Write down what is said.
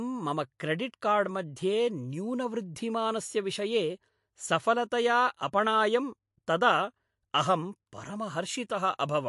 मम credit card मध्ये न्यूनवृद्धिमानस्य विषये सफलतया अपणायं तदा अहं परमहर्षितः अभवम्।